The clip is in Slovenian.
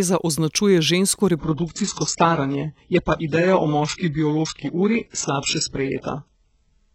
zveza označuje žensko reprodukcijsko staranje, je pa ideja o moški biološki uri slabše sprejeta.